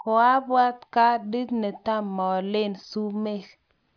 Koabwat kandi netamolen sumek.